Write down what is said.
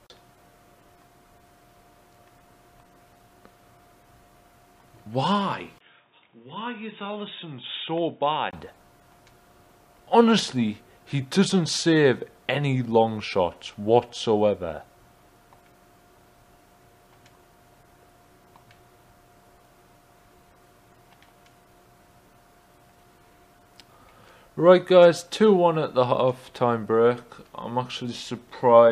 Why? Why is Alisson so bad? Honestly, he doesn't save any long shots whatsoever. Right guys, 2-1 at the half-time break. I'm actually surprised